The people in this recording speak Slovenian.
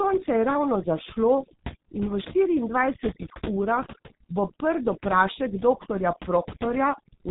Sonce je ravno zašlo in v štiriindvajsetih urah bo Prdoprašek Doktorja Proktorja v